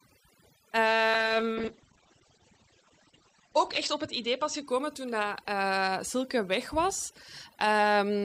Ehm, ook echt op het idee pas gekomen toen dat, eh, Silke weg was. Ehm,